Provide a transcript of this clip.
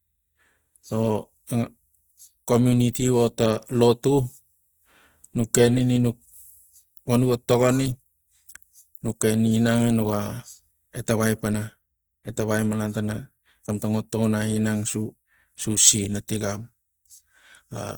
lo kominiti vo ta lotu nuk ken ini nuk vo nuga togoni nuken inang enuga etavai pana etavai malan tana xamatang ot taunai inang susina tigiam a